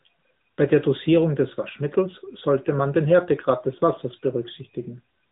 Bei der Dosierung des Waschmittels sollte man den Härtegrad des Wassers berücksichtigen.